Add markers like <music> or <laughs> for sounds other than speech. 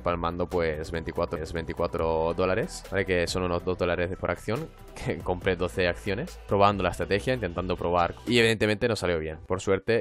palmando pues 24 dólares, ¿vale? Que son unos 2 dólares por acción, <laughs> que compré 12 acciones, probando la estrategia, intentando probar y evidentemente no salió bien. Por suerte,